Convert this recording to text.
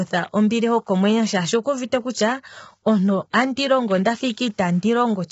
mukutha ombili hokomwenyo, shaashi okuuvite kutya omuntu andi longo maala ondafa ike itandi longo